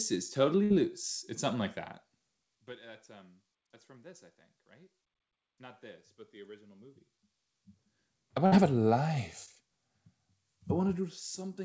is totally loose. It's something like that. But that's um that's from this, I think, right? Not this, but the original movie. I want to have a life. I want to do something.